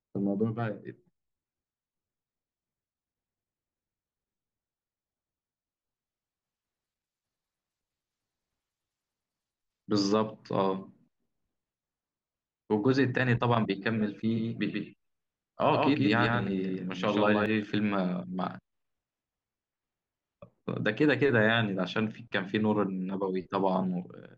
الموضوع بقى إيه؟ بالظبط اه والجزء التاني طبعا بيكمل فيه بي... اه اكيد يعني ما شاء الله ليه الفيلم مع ده كده كده يعني ده عشان في كان في نور النبوي طبعا